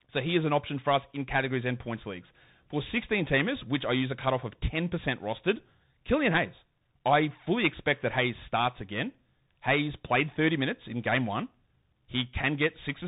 So he is an option for us in categories and points leagues. For 16 teamers, which I use a cutoff of 10% rostered, Killian Hayes. I fully expect that Hayes starts again. Hayes played 30 minutes in game one. He can get six